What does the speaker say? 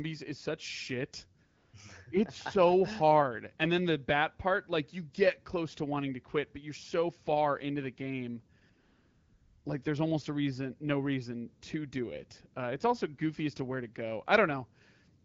is such shit. It's so hard. And then the bat part, like you get close to wanting to quit, but you're so far into the game like there's almost a reason, no reason to do it. Uh, it's also goofy as to where to go. I don't know.